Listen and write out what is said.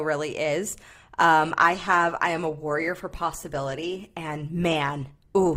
really is, um, I have I am a warrior for possibility. And man, ooh,